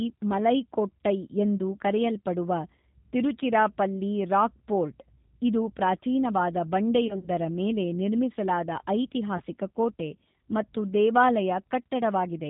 ಮಲೈಕೊಟ್ಟೈ ಎಂದು ಕರೆಯಲ್ಪಡುವ ತಿರುಚಿರಾಪಲ್ಲಿ ರಾಕ್‌ಫೋರ್ಟ್, ಇದು ಪ್ರಾಚೀನವಾದ ಬಂಡೆಯೊಂದರ ಮೇಲೆ ನಿರ್ಮಿಸಲಾದ ಐತಿಹಾಸಿಕ ಕೋಟೆ ಮತ್ತು ದೇವಾಲಯ ಕಟ್ಟಡವಾಗಿದೆ.